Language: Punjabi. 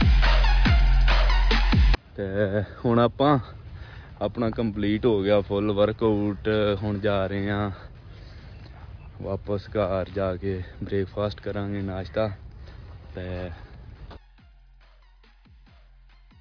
ਹੁਣ ਆਪਾਂ ਆਪਣਾ ਕੰਪਲੀਟ ਹੋ ਗਿਆ ਫੁੱਲ ਵਰਕਆਊਟ ਹੁਣ ਜਾ ਰਹੇ ਆ ਵਾਪਸ ਘਰ ਜਾ ਕੇ ਬ੍ਰੇਕਫਾਸਟ ਕਰਾਂਗੇ ਨਾਸ਼ਤਾ ਤੇ